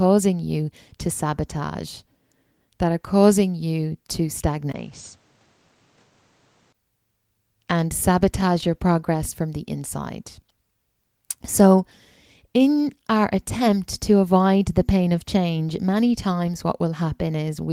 causing you to sabotage, that are causing you to stagnate, and sabotage your progress from the inside. So, in our attempt to avoid the pain of change, many times what will happen is we